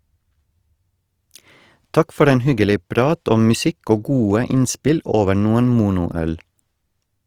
Takk for en hyggelig prat om musikk og gode innspill over noen Monoøl.